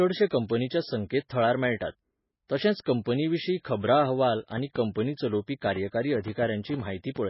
चडशे कंपनीच्या संकेत थळार मेळटात. तशेंच कंपनीविशीं खबरां अहवाल आनी कंपनी चलोवपी कार्यकारी अधिकाऱ्यांची म्हायती पळयात